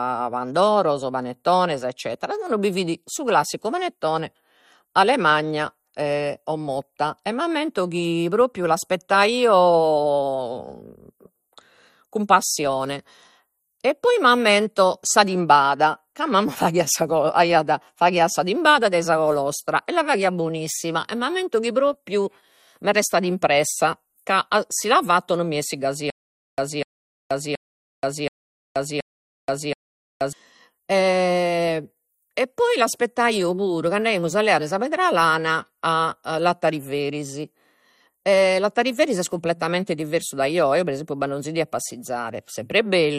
pandoros, panettones eccettera, tando bi fit su classicu panettone Alemagna e o Motta, e m'ammento chi propriu l'aspettaio cun passione. E poi m'ammento sa timbada, ca mamma faghiat sa aiat faghiat sa timbada dai sa colostra, e la faghiat bonissima, e m'ammento chi propriu m'est restada impressa ca a si la fatto non mi essit gasi e poi l'aspettaio puru ca andaimus a leare sa pedralana a a Lattariferis e Lattariferis est completamente diversu dai oe, eo per esempiu b'ando 'onzi die a passizare, sempre bellu,